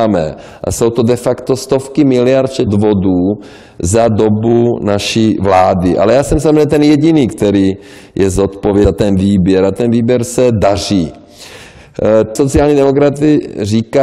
a jsou to de facto stovky miliard, včetně odvodů, za dobu naší vlády. Ale já jsem samozřejmě ten jediný, který je zodpovědný za ten výběr a ten výběr se daří. E, taky sociální demokraty